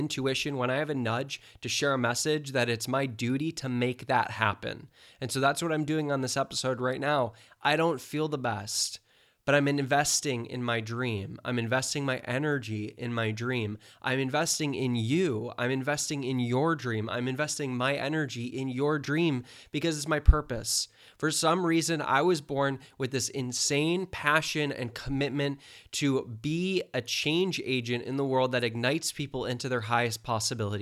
intuition, when I have a nudge to share a message, that it's my duty to make that happen. And so that's what I'm doing on this episode right now. I don't feel the best but I'm investing in my dream. I'm investing my energy in my dream. I'm investing in you. I'm investing in your dream. I'm investing my energy in your dream because it's my purpose. For some reason, I was born with this insane passion and commitment to be a change agent in the world that ignites people into their highest possibility.